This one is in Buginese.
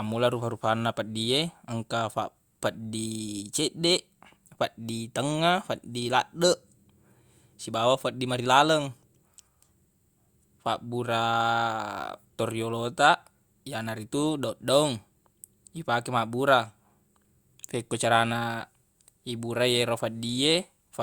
mappammula rufa-rufanna peddi e engka fa- peddi ceddeq feddi tengnga feddi laddeq sibawa feddi marilaleng fabbura toriyolo taq yanaritu doddoung ifake mabbura fekkoi carana iburai yero feddi e